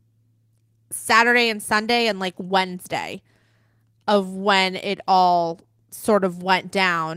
Saturday and Sunday and like Wednesday of when it all sort of went down.